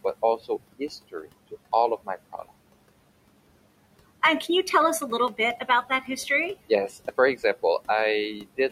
but also history to all of my product. And can you tell us a little bit about that history? Yes. For example, I did